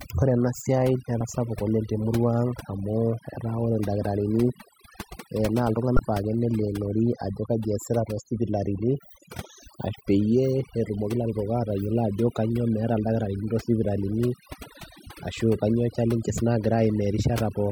Ore ena siai neetaa sapuk oleng te murua ang amuu oree ilntakitarini naa ilntunganak ooifaa neleenorii ajoo kajii eesitaa too sipitali peyiee etumokii ilarikong atayiolo ajo kanyioo meeta ildakitarini too sipitalini ashua kanyioo challenge naagira aimaa erishata